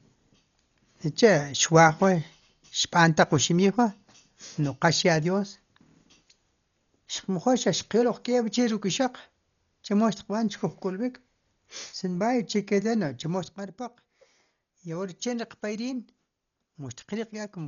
sicha' xwaaj wa' xb'antaq wu ximb'iij wa' no'j qal xyaa dioos, mejoor xaq xqlooj uj k'eeb'chi' ruk' ixoq chemo xtiqb'an xkuj k'ulb'ik. sin, b'aay uche kelo' xtiq mool ri poq i ahoor chin riq padriin muxtqriq k'a kum